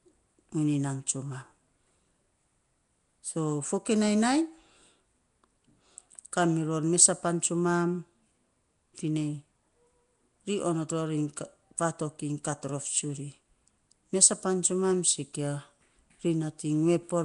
tsumam. So fokinai nainy, kamiror mesa pan tsumam, finei, ri onot ror iny fatok iny kat rof tsuri, mesa pan tsumam, sikia, ri nating ngue poor